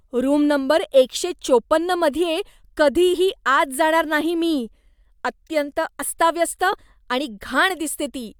Room number एकशे चोपन्नमध्ये कधीही आत जाणार नाही मी, अत्यंत अस्ताव्यस्त आणि घाण दिसते ती.